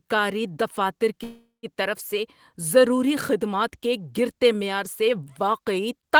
سرکاری دفاتر کی طرف سے ضروری خدمات کے گرتے معیار سے واقعی